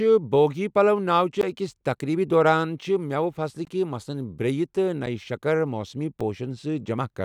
بھوگی پَلو ناو چہِ أکِس تقریٖبہِ دوران چھِ مٮ۪وٕ فصلٕكہِ مثلاً برٛییہَ تہٕ نیہ شَکر ، موسمی پوشن سۭتۍ جمع